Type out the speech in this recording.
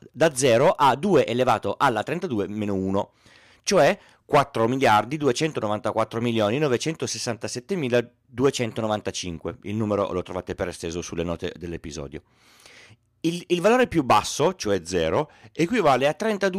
da 0 a 2 elevato alla 32 meno 1 cioè 4 miliardi 294 milioni 967 mila 295. Il numero lo trovate per esteso sulle note dell'episodio. Il, il valore più basso, cioè 0, equivale a 32